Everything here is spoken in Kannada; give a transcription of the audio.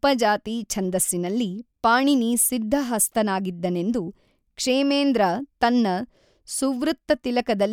ಉಪಜಾತಿ ಛಂದಸ್ಸಿನಲ್ಲಿ ಪಾಣಿನಿ ಸಿದ್ಧಹಸ್ತನಾಗಿದ್ದನೆಂದು ಕ್ಷೇಮೇಂದ್ರ ತನ್ನ ಸುವೃತ್ತತಿಲಕದಲ್ಲಿ